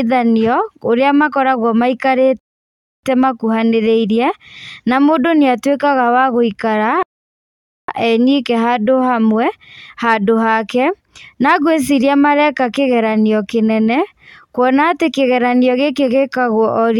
agũtigithanio ũrĩa makoragwo maikarĩte makũhanĩrĩirie, na mũndũ nĩ atuĩkaga wa gũikara e nyika handũ hamwe, handũ hake , na ngwĩciria mareka kĩgeranio kĩnene, kuona atĩ kĩgeranio gĩkĩ gĩkagwo o